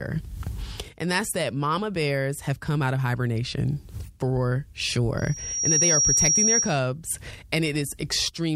and that's that mama bears have come out of hibernation for sure, and that they are protecting their cubs, and it is extremely,